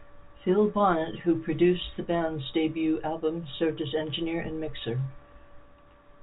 Phil Bonnet, who produced the band's debut album, served as engineer and mixer.